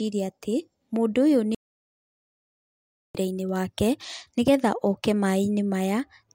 atĩ, mũndũ ũyũ wĩra-inĩ wake, nĩgetha oke maĩ- inĩ maya